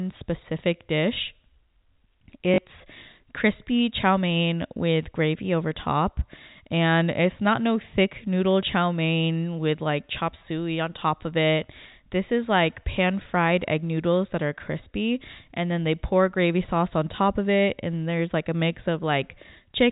specific dish. It's crispy chow mein with gravy over top. And it's not no thick noodle chow mein with like chop suey on top of it. This is like pan fried egg noodles that are crispy. And then they pour gravy sauce on top of it. And there's like a mix of like